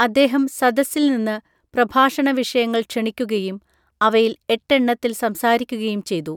അദ്ദേഹം സദസ്സിൽ നിന്ന് പ്രഭാഷണ വിഷയങ്ങൾ ക്ഷണിക്കുകയും അവയിൽ എട്ടെണ്ണത്തിൽ സംസാരിക്കുകയും ചെയ്തു.